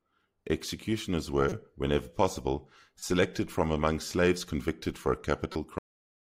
Executioners were, whenever possible, selected from among slaves convicted for a capital crime.